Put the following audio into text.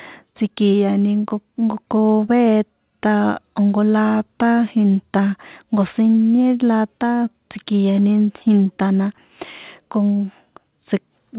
tsi̱ki̱ni jnko cubeta la o̱ jnko lata jinta nko̱sinie lata tsi̱kiani jinta na ko tsi